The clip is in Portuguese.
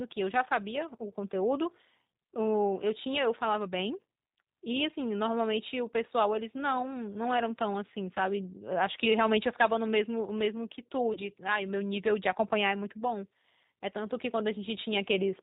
que eu já sabia o conteúdo, o- eu tinha, eu falava bem. E assim, normalmente o pessoal, eles não, não eram tão assim, sabe? Acho que realmente eu ficava no mesmo, o mesmo que tu, de, ai, o meu nível de acompanhar é muito bom. É tanto que quando a gente tinha aqueles,